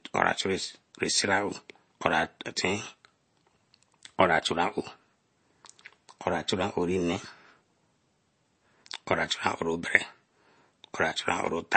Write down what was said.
chu ore siraou, kora chu ore aowe, kora chura aowe nne, kora chu aowe obere, kora chu aowe